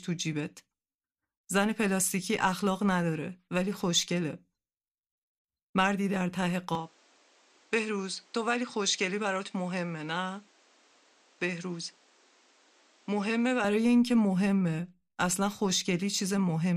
تو جیبت زن پلاستیکی اخلاق نداره ولی خوشگله مردی در ته قاب بهروز تو ولی خوشگلی برات مهمه نه؟ بهروز مهمه برای اینکه مهمه اصلا خوشگلی چیز مهمیه